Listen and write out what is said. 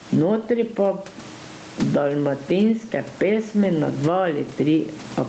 Notri pa dalmatinske pesmi na dva ali tri